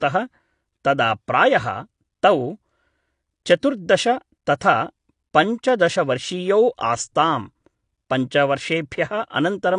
कृतः तदा प्रायः तौ चतुर्दश तथा पञ्चदश वर्षीयौ आस्ताम्, पञ्चवर्षेभ्यः अनन्तरं